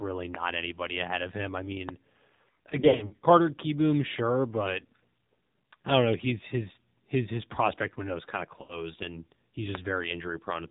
really not anybody ahead of him. I mean, again, Carter Kieboom, sure, but I don't know. He's his his his prospect window is kind of closed, and he's just very injury prone at